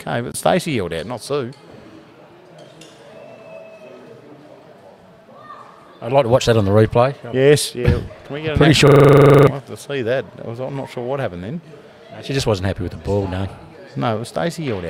okay. But Stacey yelled out, not Sue. I'd like to watch that on the replay. Yes, yeah. Can we get Pretty sure I'll have to see that. I was, I'm not sure what happened then. she just wasn't happy with the ball, no. No, it was Stacey yelled